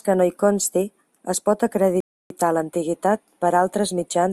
que no hi consti, es pot acreditar l'antiguitat per altres mitjans